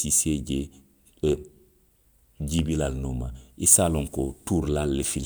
siisee je e, jiibiilaalu nooma. i se a loŋ ko tuurilaalu le